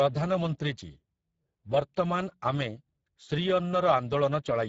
ପ୍ରଧାନମନ୍ତ୍ରୀଜୀ, ବର୍ତ୍ତମାନ ଆମେ ଶ୍ରୀଅନ୍ନର ଆଂଦୋଳନ ଚଳାଇଛୁ